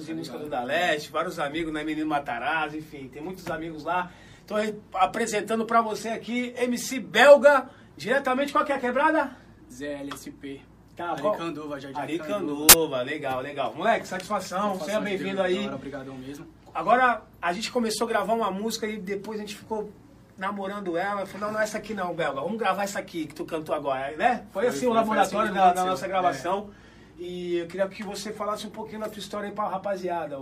tá música do Da Leste, vários amigos, né? Menino Matarazzo, enfim, tem muitos amigos lá. Tô apresentando pra você aqui MC Belga, diretamente, qual que é a quebrada? ZLSP. Tá, Aricanduva, Jardim Aricanduva. legal, legal. Moleque, satisfação, seja bem-vindo aí. Obrigadão mesmo. Agora, a gente começou a gravar uma música e depois a gente ficou namorando ela. Falou, não, não é essa aqui não, Belga. Vamos gravar essa aqui que tu cantou agora, né? Foi, assim foi, o assim laboratório assim da, da, nossa gravação. É. E eu queria que você falasse um pouquinho da tua história aí pra rapaziada,